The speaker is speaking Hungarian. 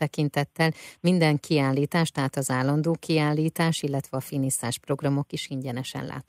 tekintettel minden kiállítás, tehát az állandó kiállítás, illetve a finisszás programok is ingyenesen